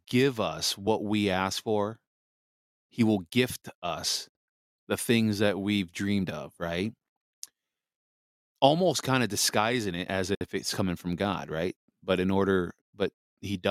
give us what we ask for. He will gift us the things that we've dreamed of, right? Almost kind of disguising it as if it's coming from God, right? But in order, but he